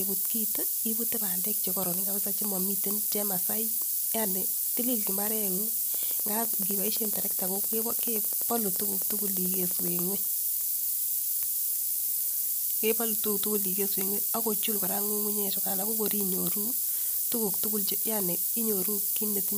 ngiput kit, ipute pandek chekoro kabisa chemomitei chemasai yani tilil mbareng'ung ngiboishe terekta kepolu tukuk tugul ikesu en ng'weny. Kepolu tukuk tugul ikesu en ng'weny ak kochul kora ng'ung'unyek chukan ako kor inyoru tukuk tugul yani inyoru kit age tugul netinyei